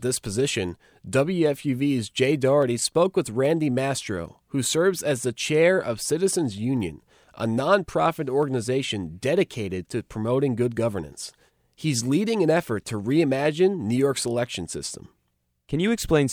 this position, WFUV's Jay Doherty spoke with Randy Mastro, who serves as the chair of Citizens Union, a nonprofit organization dedicated to promoting good governance. He's leading an effort to reimagine New York's election system. Can you explain